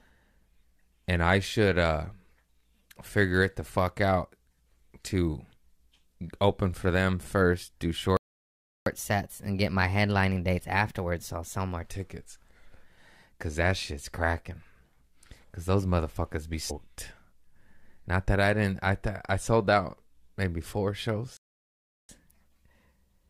and I should uh, figure it the fuck out to open for them first, do short sets, and get my headlining dates afterwards so I'll sell more tickets. Cause that shit's cracking. Cause those motherfuckers be out. Not that I didn't I thought I sold out maybe four shows.